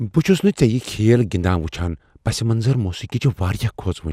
بہٕ چھس نہٕ ژےٚ یہ کھیل گنٛدان وُچھان۔ پس منظر موسیقی چھِ واریاہ كھوژوٕنۍ